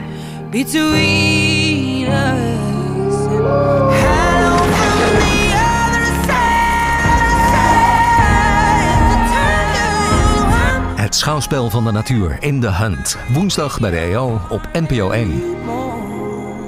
between schouwspel van de natuur in The Hunt. Woensdag bij de EO op NPO 1.